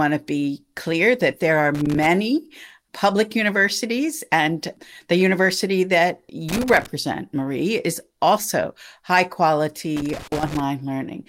want to be clear that there are many public universities and the university that you represent, Marie, is also high quality online learning.